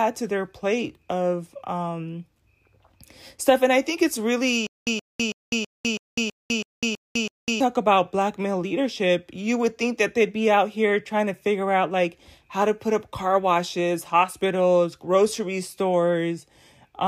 add to their plate of um, stuff? And I think it's really talk about black male leadership, you would think that they'd be out here trying to figure out like how to put up car washes, hospitals, grocery stores,